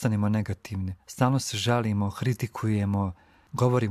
postanemo negativni. Stalno se žalimo, kritikujemo, govorimo